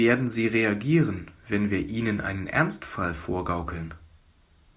werden sie reagieren, wenn wir ihnen einen Ernstfall vorgaukeln?